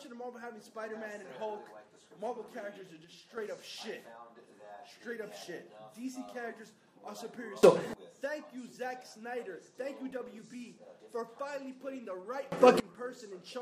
of Marvel having Spider Man and Hulk, like Marvel characters are just straight up shit. Straight up shit. DC characters are superior. So thank you, Zack Snyder. Thank you, WB, for finally putting the right fucking person in